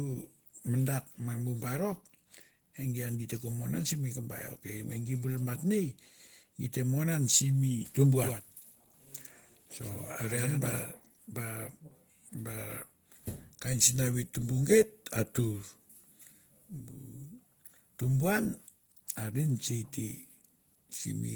madak ma bu barok, e gi ian gi te ko mon an simi kambai ok eg. bu namatanei geit te mon an simi tumbuan are an ba ba ba kain sinavei tumbu geit a tour. Tumbuan are nesei te simi